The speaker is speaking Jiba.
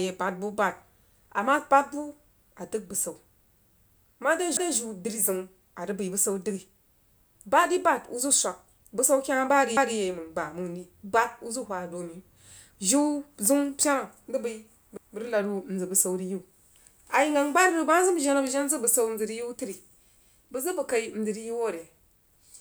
yi a bahd buh bahd a mah bahd buh a dəg busau mare jiu dri zəin a rig bəi busau dəghi bahd dri bahd wuh zəg swag busan keh mah bari yai mang bamang ri bahd wuh zəg wha jiri kaimang jiu zəun pyena rig bəi bəg rig lad wuh nzəg busau rig yi wuh a yi shang bari rig bəg zəm jen a bəg jen zəg busau nzag rig yiwu tri bəg zəg bəg ki mzəg rig yi wuh re?